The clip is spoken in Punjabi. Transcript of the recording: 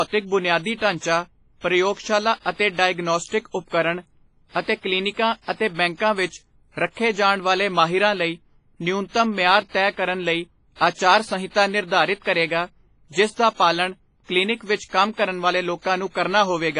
ਭੌਤਿਕ ਬੁਨਿਆਦੀ ਢਾਂਚਾ, ਪ੍ਰਯੋਗਸ਼ਾਲਾ ਅਤੇ ਡਾਇਗਨੌਸਟਿਕ ਉਪਕਰਣ ਅਤੇ ਕਲੀਨਿਕਾਂ ਅਤੇ ਬੈਂਕਾਂ ਵਿੱਚ ਰੱਖੇ ਜਾਣ ਵਾਲੇ ਮਾਹਿਰਾਂ ਲਈ ਨਿਊਨਤਮ ਮਿਆਰ ਤੈਅ ਕਰਨ ਲਈ ਆਚਾਰ ਸੰਹਿਤਾ ਨਿਰਧਾਰਿਤ ਕਰੇਗਾ, ਜਿਸ ਦਾ ਪਾਲਣ ਕਲੀਨਿਕ ਵਿੱਚ ਕੰਮ ਕਰਨ ਵਾਲੇ ਲੋਕਾਂ ਨੂੰ ਕਰਨਾ ਹੋਵੇਗਾ।